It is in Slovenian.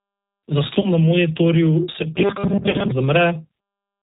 Zaslon na monitorju s piskom v belem zamre.